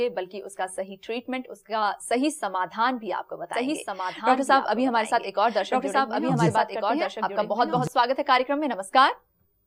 बल्कि उसका सही सही ट्रीटमेंट उसका सही समाधान भी आपको बताएंगे डॉक्टर साहब अभी हमारे साथ एक और दर्शक जुड़े हुए हैं उनसे बात करते हैं आपका बहुत बहुत स्वागत है कार्यक्रम में नमस्कार